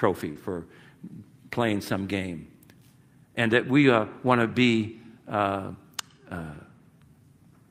trophy for playing some game, and that we uh, want to be uh, uh